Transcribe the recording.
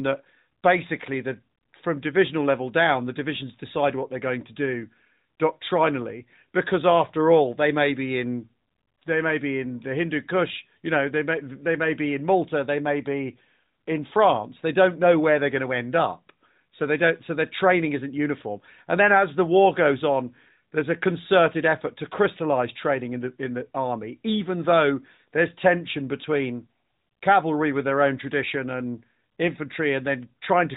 that basically the from divisional level down, the divisions decide what they're going to do doctrinally because after all, they may be in they may be in the Hindu Kush, you know, they may they may be in Malta, they may be in France. They don't know where they're going to end up so they don't so their training isn't uniform and then as the war goes on there's a concerted effort to crystallize training in the in the army even though there's tension between cavalry with their own tradition and infantry and then trying to